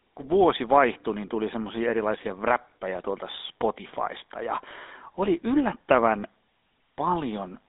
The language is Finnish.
kun vuosi vaihtui, niin tuli semmoisia erilaisia räppejä tuolta Spotifysta ja oli yllättävän paljon